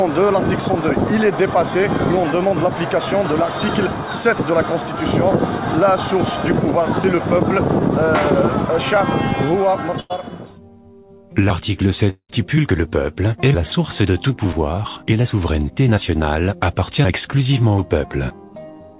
102. L'article 102, il est dépassé. Nous, on demande l'application de l'article 7 de la Constitution. La source du pouvoir, c'est le peuple. Euh, L'article 7 stipule que le peuple est la source de tout pouvoir et la souveraineté nationale appartient exclusivement au peuple.